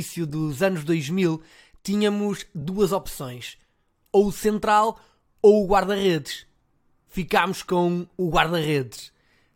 início dos anos 2000, tínhamos duas opções: ou o central ou o guarda-redes. Ficámos com o guarda-redes.